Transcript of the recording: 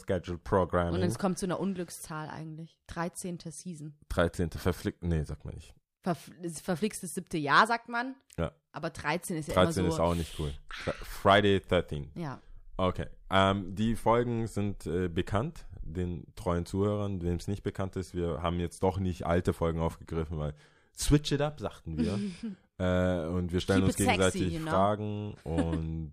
scheduled programming. Und es kommt zu einer Unglückszahl eigentlich. 13. Season. 13. verflickt, nee, sagt man nicht. Verf verflixtes siebte Jahr, sagt man. Ja. Aber 13 ist ja 13 immer so. ist auch nicht cool. Ah. Friday 13. Ja. Okay. Ähm, die Folgen sind äh, bekannt, den treuen Zuhörern, wem es nicht bekannt ist. Wir haben jetzt doch nicht alte Folgen aufgegriffen, weil Switch it up, sagten wir. äh, und wir stellen Keep uns gegenseitig sexy, you know? Fragen und